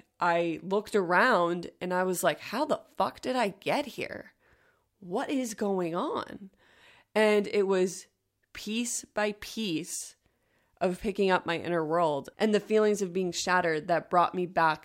I looked around and I was like, how the fuck did I get here? What is going on? And it was piece by piece of picking up my inner world and the feelings of being shattered that brought me back